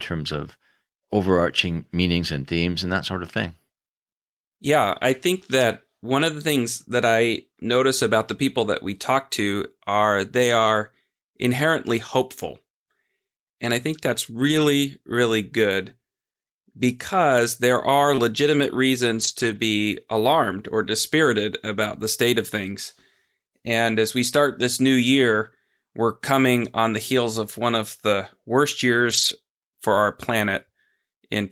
terms of overarching meanings and themes and that sort of thing? Yeah, I think that one of the things that I notice about the people that we talk to are they are inherently hopeful. And I think that's really, really good because there are legitimate reasons to be alarmed or dispirited about the state of things. And as we start this new year, we're coming on the heels of one of the worst years for our planet in